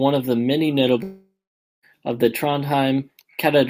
one of the many notable of the Trondheim